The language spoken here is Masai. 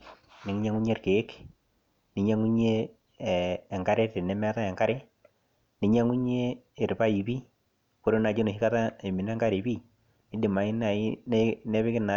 nanyang'unyie engare, ninyang'unyie ipaaipi, kore naaji enoshikata imina enkare pii nepiki ina